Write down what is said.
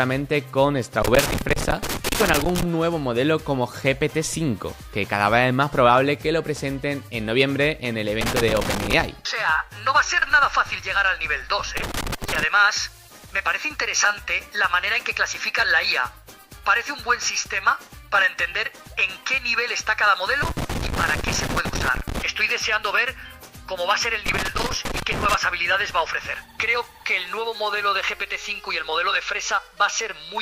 seguramente con Strawberry Fresa y con algún nuevo modelo como GPT-5, que cada vez es más probable que lo presenten en noviembre en el evento de OpenAI. O sea, no va a ser nada fácil llegar al nivel 2, ¿eh? Y además, me parece interesante la manera en que clasifican la IA. Parece un buen sistema para entender en qué nivel está cada modelo y para qué se puede usar. Estoy deseando ver cómo va a ser el nivel 2 y qué nuevas habilidades va a ofrecer. Creo que el nuevo modelo de GPT-5 y el modelo de Fresa va a ser muy